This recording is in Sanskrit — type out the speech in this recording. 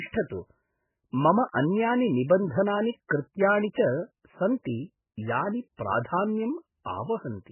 तिष्ठतु, मम अन्यानि निबन्धनानि कृत्याणि च सन्ति यानि प्राधान्यं आवहन्ति।